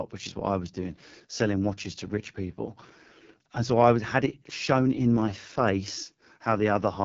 which is what I was doing, selling watches to rich people. And so I was, had it shown in my face how the other